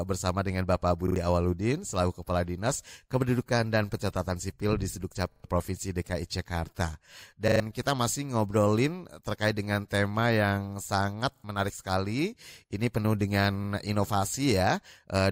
bersama dengan Bapak Budi Awaludin selaku Kepala Dinas Kependudukan dan Pencatatan Sipil di Capil Provinsi DKI Jakarta. Dan kita masih ngobrolin terkait dengan tema yang sangat menarik sekali. Ini penuh dengan inovasi ya uh,